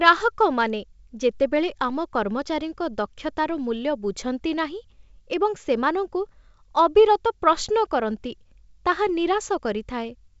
ଗ୍ରାହକମାନେ ଯେତେବେଳେ ଆମ କର୍ମଚାରୀଙ୍କ ଦକ୍ଷତାର ମୂଲ୍ୟ ବୁଝନ୍ତି ନାହିଁ, ଏବଂ ସେମାନଙ୍କୁ ଅବିରତ ପ୍ରଶ୍ନ କରନ୍ତି, ତାହା ନିରାଶ କରିଥାଏ।